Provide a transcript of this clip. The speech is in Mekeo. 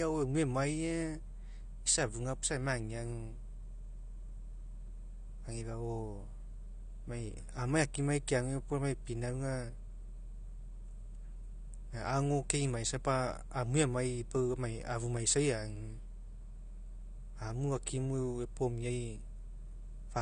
ao emue emai aga isa afuga puo isa eniai ageagu afeifa amai akimai keapu puo emai pinauga ago keiniaisa pau amue aniai pau afunaisai ague, amu akiniu epomiai